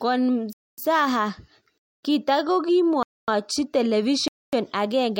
Konmzaha .Kita kokimwachi television agenge